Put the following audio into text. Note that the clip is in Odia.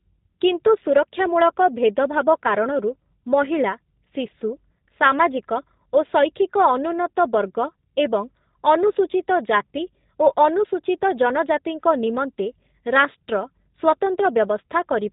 କିନ୍ତୁ ସୁରକ୍ଷା ମୂଳକ ଭେଦଭାବ କାରଣରୁ ମହିଳା, ଶିଶୁ, ସାମାଜିକ ଓ ଶୈକ୍ଷିକ ଅନୁନ୍ନତ ବର୍ଗ ଏବଂ ଅନୁସୂଚୀତ ଜାତି ଓ ଅନୁସୂଚୀତ ଜନଜାତିଙ୍କ ନିମନ୍ତେ ରାଷ୍ଟ୍ର ସ୍ଵତନ୍ତ୍ର ବ୍ୟବସ୍ଥା